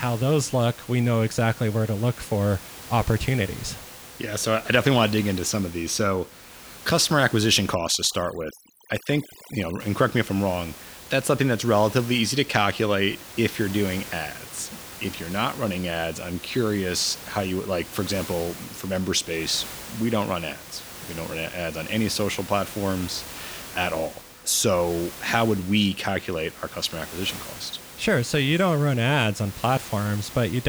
those look, we know exactly where to look for opportunities. Yeah, so I definitely want to dig into some of these. So, customer acquisition costs to start with. I think, you know, and correct me if I'm wrong, that's something that's relatively easy to calculate if you're doing ads. If you're not running ads, I'm curious how you like, for example, for member space, we don't run ads. We don't run ads on any social platforms at all. So, how would we calculate our customer acquisition cost? Sure. So, you don't run ads on platforms, but you